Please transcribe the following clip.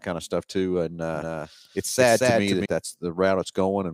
kind of stuff too. And uh, it's sad to me that that's the route it's going. And